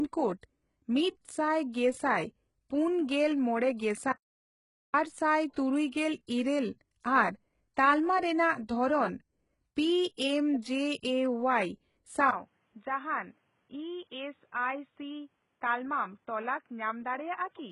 code ᱢᱤᱛ ᱥᱟᱭ ᱜᱮᱥᱟᱭ ᱯᱩᱱ ᱜᱮᱞ ᱢᱚᱲᱮ ᱜᱮᱥᱟᱭ ᱵᱟᱨ ᱥᱟᱭ ᱛᱩᱨᱩᱭ ᱜᱮᱞ ᱤᱨᱟᱹᱞ ᱟᱨ ᱛᱟᱞᱢᱟ ᱨᱮᱱᱟᱜ ᱫᱷᱚᱨᱚᱱ ᱯᱤᱮᱢᱡᱮᱮᱣᱟᱭ ᱥᱟᱣ ᱡᱟᱦᱟᱱ ᱤ ᱥᱤ ᱟᱭ ᱪᱤ ᱛᱟᱞᱢᱟᱢ ᱛᱚᱞᱟᱥ ᱧᱟᱢ ᱫᱟᱲᱮᱭᱟᱜᱼᱟ ᱠᱤ